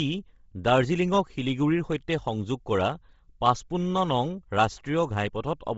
ই দাৰ্জিলিঙক শিলিগুৰিৰ সৈতে সংযোগ কৰা ৫৫ নং ৰাষ্ট্ৰীয় ঘাইপথত